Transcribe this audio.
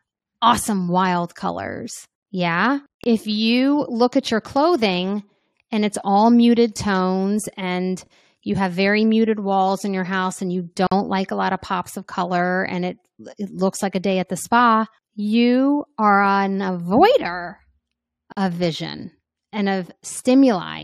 awesome wild colors yeah if you look at your clothing and it's all muted tones and you have very muted walls in your house and you don't like a lot of pops of color and it, it looks like a day at the spa, you are an avoider of vision and of stimuli